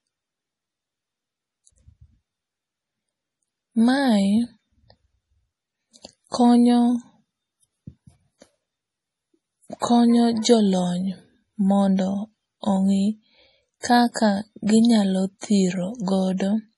Mae konyo konyo jolony mondo ong'i kaka ginyalo thiro godo